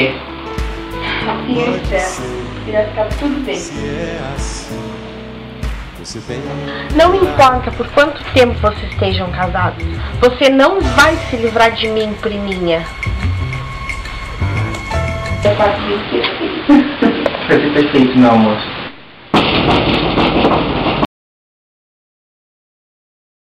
Assim eu espero. Irá ficar tudo bem você tem? Não importa por quanto tempo vocês estejam casados, você não vai se livrar de mim, priminha. Eu quase perfeito. perfeito, meu amor.